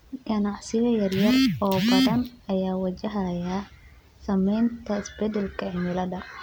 Ganacsiyo yaryar oo badan ayaa wajahaya saameynta isbedelka cimilada.